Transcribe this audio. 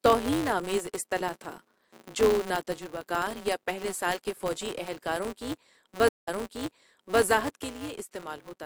توہین آمیز اصطلاح تھا جو ناتجربہ کار یا پہلے سال کے فوجی اہلکاروں کی وضاحت کے لیے استعمال ہوتا